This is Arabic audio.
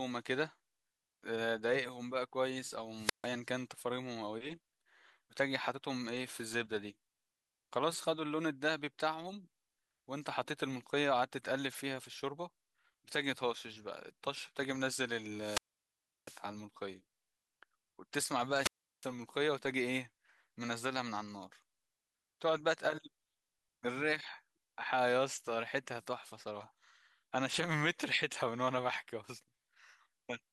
تومة كده آه، ضايقهم بقى كويس او ايا كان تفاريمهم او ايه بتجي حاططهم ايه في الزبدة دي خلاص خدوا اللون الذهبي بتاعهم وانت حطيت الملقية وقعدت تقلب فيها في الشوربة بتجي طاشش بقى الطش بتجي منزل على الملقية وتسمع بقى الملقية وتجي ايه منزلها من على النار تقعد بقى تقلب الريح ح- يا اسطى ريحتها تحفة صراحة انا شامم متر ريحتها من وانا بحكي اصلا